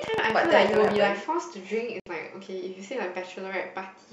time I feel like you will be like force to drink is like okay if you say like bachelorette party